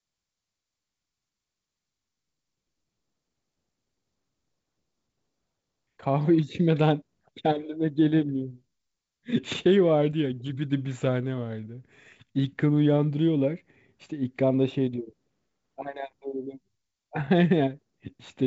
Kahve içmeden kendime gelemiyorum. Şey vardı ya gibi de bir sahne vardı. İlkan'ı uyandırıyorlar. İşte İlkan da şey diyor. Aynen öyle. Aynen. İşte